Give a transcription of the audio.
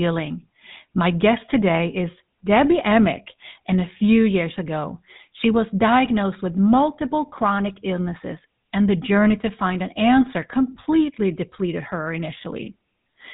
healing. My guest today is Debbie Emick, and a few years ago, she was diagnosed with multiple chronic illnesses, and the journey to find an answer completely depleted her initially.